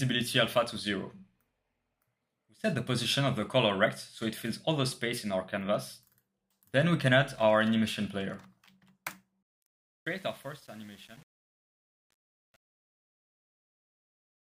visibility alpha to zero. We set the position of the color rect so it fills all the space in our canvas. Then we can add our animation player. We create our first animation, fade to black, and set the duration